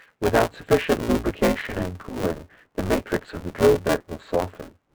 Without sufficient lubrication and cooling, the matrix of the drill bit will soften.